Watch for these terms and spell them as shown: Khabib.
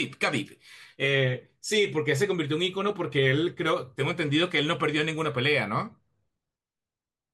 Khabib. Eh, sí, porque se convirtió en ícono porque él, creo, tengo entendido que él no perdió ninguna pelea, ¿no?